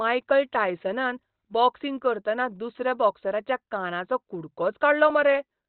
Michael टायसनान boxing करतना दुसऱ्या बॉक्सराच्या कानाचो कुडकोच काडलो मरे.